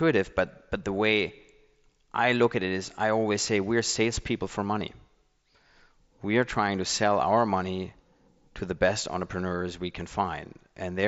but but the way I look at it is I always say we're salespeople for money. We are trying to sell our money to the best entrepreneurs we can find, and